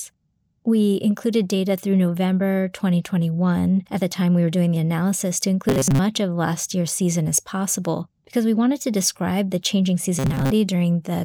We included data through November 2021 at the time we were doing the analysis to include as much of last year's season as possible because we wanted to describe the changing seasonality during the